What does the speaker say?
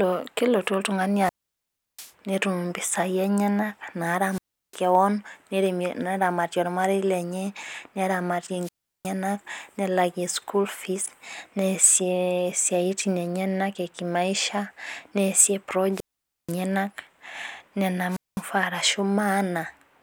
kelotu oltungani nemir mpisai enyenak. naaramatie kewon. neramat olmarei, lenye. neramatoe enyenak. nelakie school fees neesie siatin enyenak e kimaisha. neesie projects enyenak. ina maana